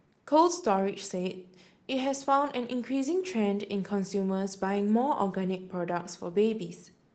Cold Storage said it has found an increasing trend in consumers buying more organic products for babies